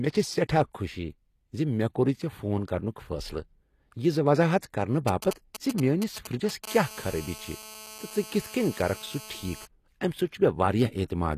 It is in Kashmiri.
مےٚ چھ سیٹھاہ خوشی زِ مےٚ کوٚرُے ژے فون کرنُک فیصلہٕ یہ وضاحت کرنہ باپت ز میٲنس فرجس كیاہ خرٲبی چھِ تہٕ ژٕ كِتھ كٕنۍ كركھ سُہ ٹھیكھ امہ سۭتۍ چُھ مے وارِیاہ اعتماد۔